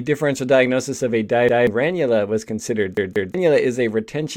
differential diagnosis of a diving ranula was considered. So, a ranula is a retention